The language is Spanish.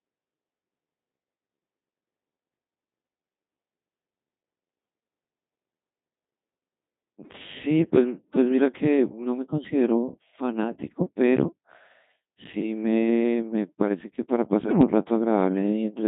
sí, pues, pues mira que no me considero fanático, pero sí me, me parece que para pasar un rato agradable y